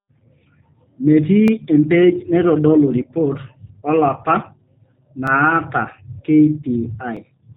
Metii empej naitodolu ripoot olapa naata KPI.